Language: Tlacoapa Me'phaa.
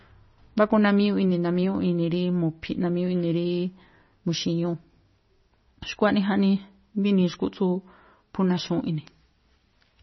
mbáku namíñúꞌ ini̱, namíñúꞌ ini̱ rí mu̱phi̱ꞌ, namíñúꞌ ini̱ rí muxi̱ñúu̱. Xkua̱ꞌnii jaꞌnii mbínii xkúꞌ tsú phú naxúwúnꞌ ini̱.